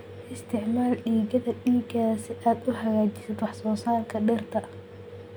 Isticmaal digada digaaga si aad u hagaajisid wax soo saarka dhirta.